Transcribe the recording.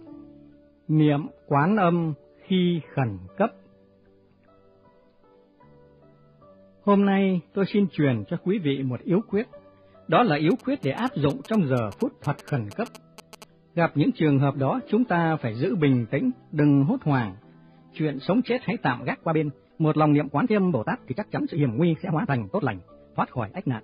Niệm quán âm khi khẩn cấp Hôm nay tôi xin truyền cho quý vị một yếu quyết, đó là yếu quyết để áp dụng trong giờ phút thật khẩn cấp. Gặp những trường hợp đó chúng ta phải giữ bình tĩnh, đừng hốt hoảng, chuyện sống chết hãy tạm gác qua bên, một lòng niệm quán thiêm Bồ Tát thì chắc chắn sự hiểm nguy sẽ hóa thành tốt lành, thoát khỏi ách nạn.